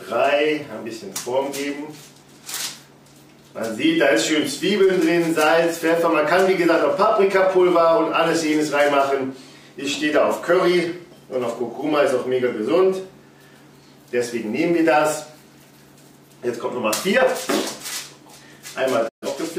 drei, ein bisschen Form geben. Man sieht, da ist schön Zwiebeln drin, Salz, Pfeffer. Man kann, wie gesagt, auch Paprikapulver und alles jenes reinmachen. Ich stehe da auf Curry und auf Kurkuma, ist auch mega gesund. Deswegen nehmen wir das. Jetzt kommt Nummer 4. Einmal drauf